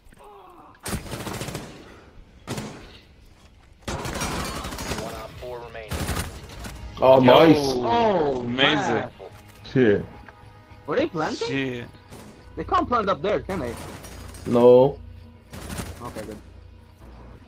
Oh, Yo. nice. Oh, amazing. Man. Shit. Were they planting? Shit. They can't plant up there, can they? No. Okay, good.